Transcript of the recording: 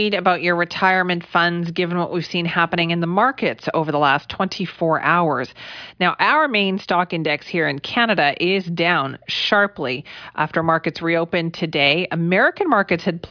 about your retirement funds given what we've seen happening in the markets over the last 24 hours. Now, our main stock index here in Canada is down sharply after markets reopened today. American markets had